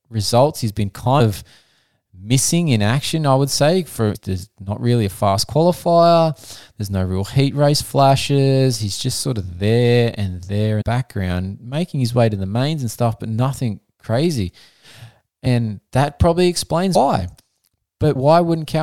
results. He's been kind of missing in action, I would say. For there's not really a fast qualifier. There's no real heat race flashes. He's just sort of there and there in background, making his way to the mains and stuff, but nothing crazy. And that probably explains why. But why wouldn't Cowie